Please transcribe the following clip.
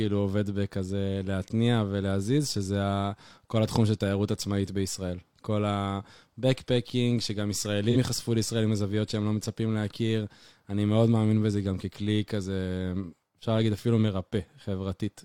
כאילו עובד בכזה להתניע ולהזיז, שזה כל התחום של תיירות עצמאית בישראל. כל ה-Backpacking, שגם ישראלים ייחשפו לישראל עם הזוויות שהם לא מצפים להכיר. אני מאוד מאמין בזה גם ככלי כזה, אפשר להגיד אפילו מרפא חברתית,